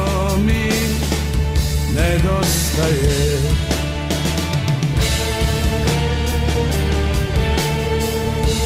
mi nedostaje